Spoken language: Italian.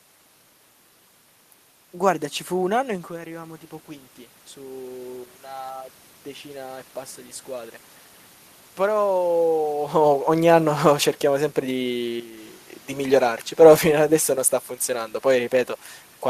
Guarda, ci fu un anno in cui arrivammo tipo quinti su una decina e passa di squadre, però ogni anno cerchiamo sempre di, di migliorarci, però fino ad adesso non sta funzionando. Poi ripeto,